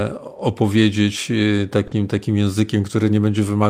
opowiedzieć e, takim, takim językiem, który nie będzie wymagał